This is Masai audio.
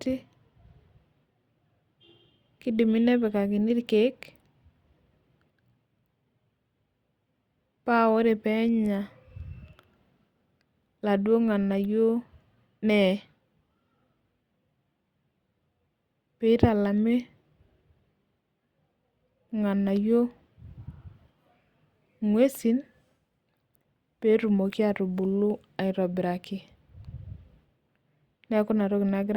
kidimi nepikakini irkiek paa ore penya laduo nganayio neyee pitalimi irnganayio ngwesi petumoki atubulu aitobiraki neaku inatoki nagira